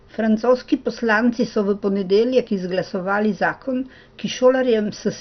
Francoski poslanci so v ponedeljek izglasovali zakon, ki šolarjem s